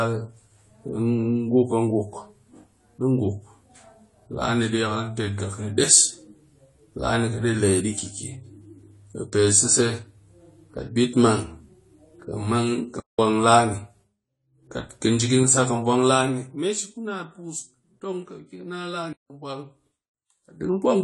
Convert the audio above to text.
hayo dɨ nguk, yakal dɨ tat nga ni des lani ka de leye de kiki, kat bitmang kɨ vwang lani khjing kɨ vwang lani, me shi ka tong bɨ ka na vwang di vwang